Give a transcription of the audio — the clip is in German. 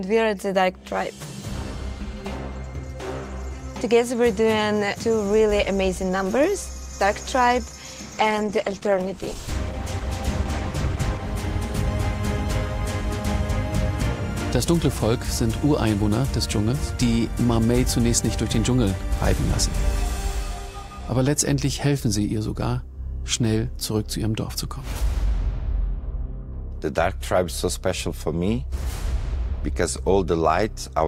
we are the Dark Tribe. Together we're doing two really amazing numbers, Dark Tribe and Eternity. Das dunkle Volk sind Ureinwohner des Dschungels, die Marmee zunächst nicht durch den Dschungel reiten lassen. Aber letztendlich helfen sie ihr sogar, schnell zurück zu ihrem Dorf zu kommen. The dark tribe is so special for me because all the light, our